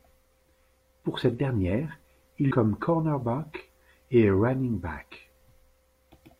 Pour cette dernière, il comme cornerback et running back.